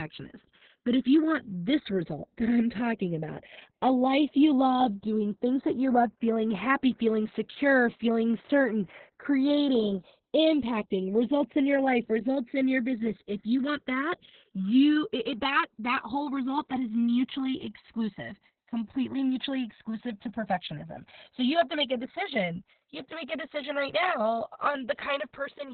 perfectionist. But if you want this result that I'm talking about, a life you love, doing things that you love, feeling happy, feeling secure, feeling certain, creating, impacting results in your life results in your business if you want that you it, that that whole result that is mutually exclusive completely mutually exclusive to perfectionism so you have to make a decision you have to make a decision right now on the kind of person